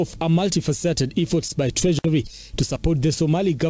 of a multifaceted efforts by Treasury to support the Somali